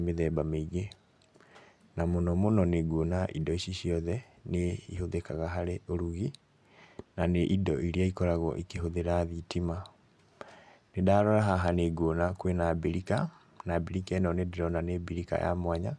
mĩthemba mĩingĩ, na mũno mũno nĩ nguona indo ici ciothe nĩ ihũthĩkaga harĩ ũrugi, na nĩ indo iria ikoragwo ikĩhũthĩra thitima, ndarora haha nĩ nguona kwĩna mbirika, na mbirika ĩno nĩ ndĩrona nĩ mbirika ya mwanya,